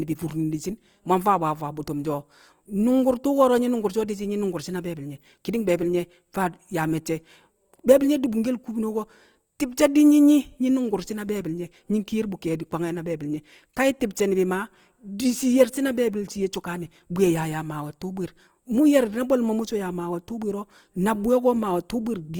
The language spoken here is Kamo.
ni̱bi̱ fṵr ni̱n di̱chi̱n, mwa̱ng fa̱nbṵ a̱bṵtṵm o̱, tṵko̱ro̱ nyi̱ ma̱a̱ cho̱ di̱di̱ nyi̱o̱nṵngṵrchi̱ na̱ be̱bi̱l nye̱, be̱ bi̱l nye̱ dṵbṵnchi̱ nka̱ kṵkṵne̱, ti̱bce̱ di̱nyi̱ nyi̱ nṵngṵrchi̱ na̱ be̱bi̱l nye̱ nyi̱ng ke̱e̱r bṵ ke̱e̱di̱ kwa̱ngye̱ na̱ be̱bi̱l nye̱, ti̱bche̱ ni̱bi̱ di̱chi̱ ye̱r dṵ na̱ be̱bi̱l chi̱ye̱ cho̱ bṵye̱ ya̱ ma̱we̱ tṵṵ bwi̱i̱r mṵ ye̱r chi̱ na̱ bwe̱lmo̱ mṵcho̱ ya̱ ma̱we̱ tṵṵ bwa̱i̱r o̱ na̱ bwe̱ko̱ nma̱ we̱ tṵṵ bwi̱i̱r